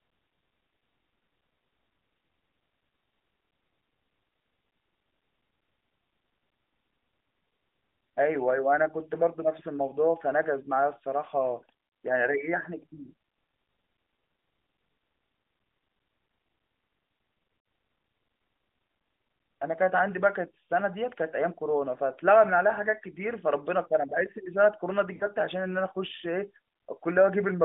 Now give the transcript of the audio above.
ايوه ايوه انا كنت برضو نفس الموضوع فنجز معايا الصراحه يعني ريحني كتير انا كانت عندي بقى كانت السنه ديت كانت ايام كورونا فاتلغى من عليها حاجات كتير فربنا كرم بحس ان سنه كورونا دي جت عشان ان انا اخش ايه الكليه واجيب